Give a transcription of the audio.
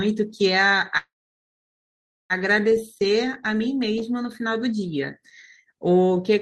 muito, que é a- agradecer a mim mesma no final do dia.